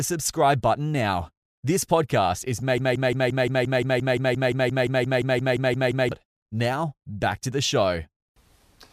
subscribe button now. This podcast is made Now, back to the show.